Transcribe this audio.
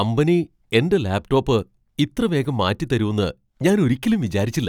Company എന്റെ laptop ഇത്രവേഗം മാറ്റിത്തരൂന്ന് ഞാൻ ഒരിക്കലും വിചാരിച്ചില്ല!